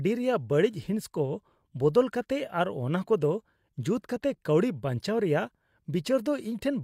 ᱜᱟᱹᱰᱤ ᱨᱮᱭᱟᱜ ᱵᱟᱹᱲᱤᱡ ᱦᱤᱸᱥᱠᱚ ᱵᱟᱝ ᱵᱚᱫᱚᱞ ᱠᱟᱛᱮ ᱟᱨ ᱚᱱᱟ ᱠᱚᱫᱚ ᱡᱩᱛ ᱠᱟᱛᱮ ᱠᱟᱹᱣᱰᱤ ᱵᱟᱧᱪᱟᱣ ᱨᱮᱭᱟᱜ ᱵᱤᱪᱟᱹᱨ ᱫᱚ ᱤᱧ ᱴᱷᱮᱱ